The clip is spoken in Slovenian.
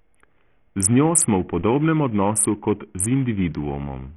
Z njo smo v podobnem odnosu kot z individuumom.